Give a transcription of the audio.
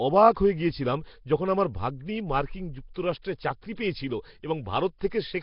অবাক হয়ে গিয়েছিলাম যখন আমার ভাগ্নি মার্কিন যুক্তরাষ্ট্রে চাকরি পেয়েছিল এবং ভারত থেকে